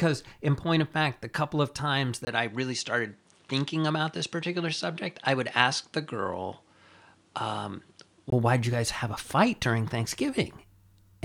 Because, in point of fact, the couple of times that I really started thinking about this particular subject, I would ask the girl, um, Well, why did you guys have a fight during Thanksgiving?